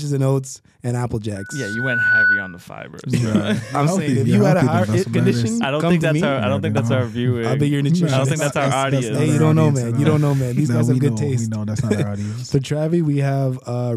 and oats and apple jacks. Yeah, you went heavy on the fibers. Bro. I'm saying if yeah, you had a heart condition, I don't think that's our. I don't think that's our viewer. I'll be your eh? nutritionist. I don't think that's our audience. Hey, you don't know, man. You don't know, man. These guys have good taste. We know that's not our audience. For Travi, we have uh,